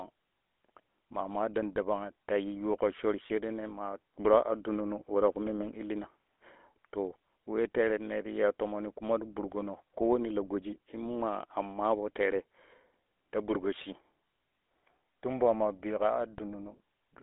maa amma dan dabangi ta yuuƙo shor she tene maa tura adununu we ta ku memmen ilhina to wee tere ne ti ya tomoni kuma ti burgono kowane lagoji in maa amma po tere la burgo shii tun ba maa ɓika adununu